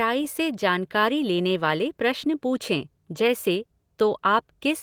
गहराई से जानकारी लेने वाले प्रश्न पूछें जैसे, तो आप किस